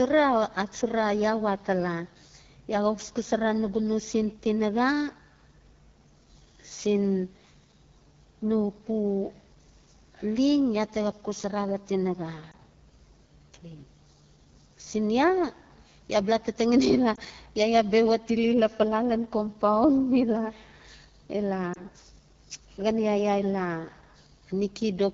achuchura, a achura ya we atala ya xa xosora nugu no sen tinaxa sin no pu leng ya ta xa xosora xa tinaxa? Sin ya, ya ba la tataxinai ila yaya bewa tile lapala lan compound mi ila, ila xan yaya ila nicky